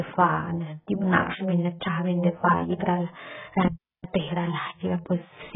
defáne rdiip nash beñ ne rcha beñ defá llic ra la ra lait ga pues